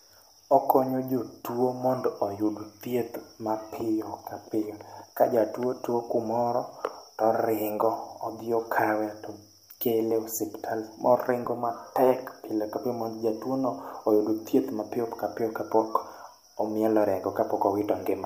Okonyo jotuo mondo oyud thieth mapiyo ka piyo. Ka jatuo tuo kumoro, toringo odhi okawe tokele e osiptal, moringo matek pile ka mondo jatuono thieth mapiyo ka piyo ong'ielo orengo kapok owito ngimane.